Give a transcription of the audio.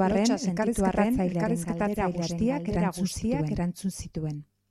Lotsa sentitu arren elkarrizketatzailearen galdera guztiak erantzun zituen.